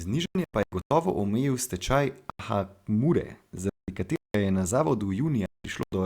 Znižanje gotovo omejil stečaj Aha Mure, je na zavodu do